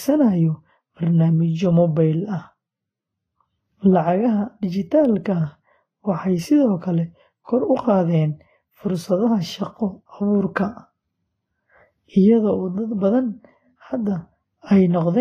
adeegsanayo barnaamijyo mobile ah. Lacagaha dijitaalka ah waxay sidoo kale kor u qaadeen fursadaha shaqo abuurka iyadoo dad badani hadda ay noqdeen